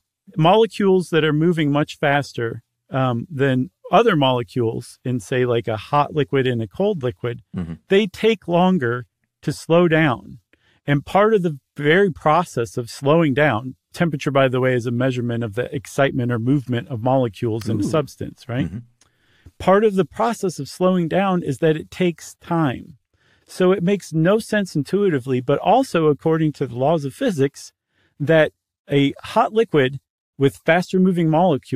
molecules that are moving much faster um, than other molecules in, say, like a hot liquid and a cold liquid, mm-hmm. they take longer to slow down. And part of the very process of slowing down, temperature, by the way, is a measurement of the excitement or movement of molecules Ooh. in a substance, right? Mm-hmm. Part of the process of slowing down is that it takes time. So it makes no sense intuitively, but also according to the laws of physics, that a hot liquid with faster moving molecules